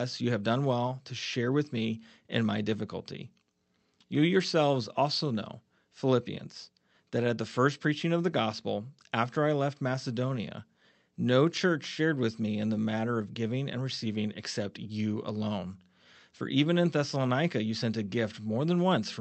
you have done well to share with me in my difficulty. You yourselves also know, Philippians, that at the first preaching of the gospel, after I left Macedonia, no church shared with me in the matter of giving and receiving except you alone. For even in Thessalonica, you sent a gift more than once for